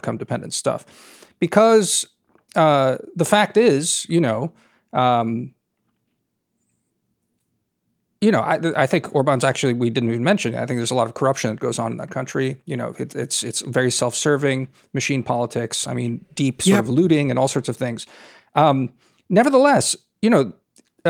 outcome dependent stuff because uh, the fact is you know um, you know, I, I, think Orban's actually we didn't even mention. It. I think there's a lot of corruption that goes on in that country. You know, it, it's it's very self-serving machine politics. I mean, deep sort of looting and all sorts of things. Um, nevertheless, you know,